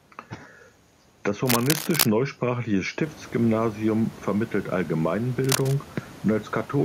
Das humanistisch-neusprachliche Stiftsgymnasium vermittelt Allgemeinbildung und als katholische